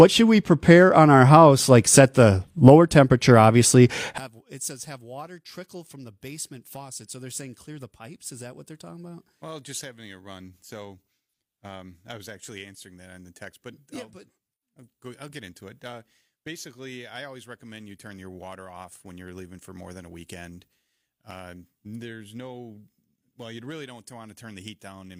What should we prepare on our house? Like set the lower temperature, obviously. Have It says have water trickle from the basement faucet. So they're saying clear the pipes. Is that what they're talking about? Well, just having a run. So um, I was actually answering that in the text, but, yeah, I'll, but I'll, go, I'll get into it. Uh, basically, I always recommend you turn your water off when you're leaving for more than a weekend. Um, there's no, well, you really don't want to turn the heat down, in